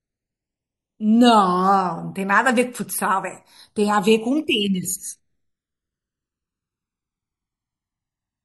Não, não tem nada a ver com futsal, velho. Tem a ver com tênis.